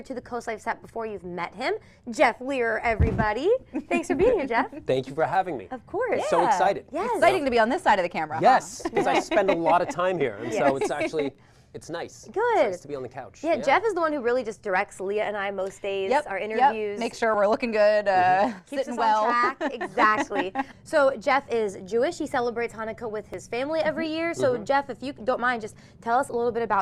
to the Coast Life set before, you've met him. Jeff Lear, everybody. Thanks for being here, Jeff. Thank you for having me. Of course. Yeah. So excited. Yes. exciting to be on this side of the camera. Yes, because huh? I spend a lot of time here. And yes. so it's actually it's nice. Good. It's nice to be on the couch. Yeah, yeah, Jeff is the one who really just directs Leah and I most days, yep. our interviews. Yep. Make sure we're looking good, mm -hmm. Keeps us well. on track. exactly. So Jeff is Jewish. He celebrates Hanukkah with his family every mm-hmm. year. So mm -hmm. Jeff, if you don't mind, just tell us a little bit about